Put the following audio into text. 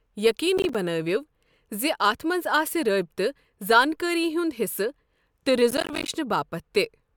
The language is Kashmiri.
یقینی بنٲوِو زِ اتھ منز آسہِ رٲبطہ زانكٲری ہٗند حصہٕ تہٕ رزرویشنہٕ باپت تہِ۔